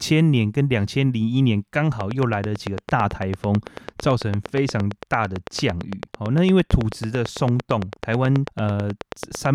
千年跟两千零一年，刚好又来了几个大台风，造成非常大的降雨。好，那因为土质的松动，台湾呃山